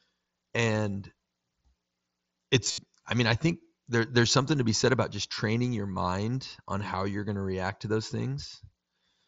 And it's I mean, I think there, there's something to be said about just training your mind on how you're going to react to those things.